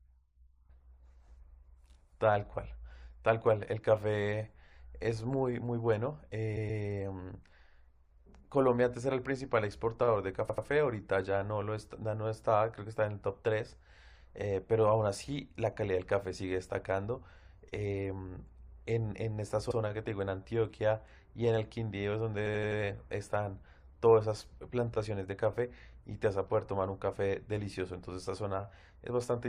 tal cual, tal cual, el café es muy, muy bueno. Eh, Colombia antes era el principal exportador de café, ahorita ya no lo está, no está, creo que está en el top tres Eh, pero aún así, la calidad del café sigue destacando. Eh, en, en esta zona que te digo, en Antioquia y en el Quindío, es donde están todas esas plantaciones de café y te vas a poder tomar un café delicioso. Entonces, esta zona es bastante